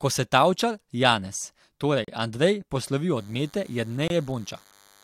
Ko se Tavčar, Janez, torej Andrej, poslovi od Mete, Jerneje Bonča.